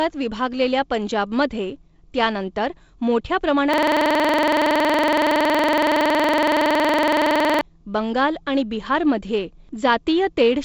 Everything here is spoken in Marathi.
विभागलेल्या पंजाबमध्ये त्यानंतर मोठ्या प्रमाणात बंगाल आणि बिहारमध्ये जातीय तेढ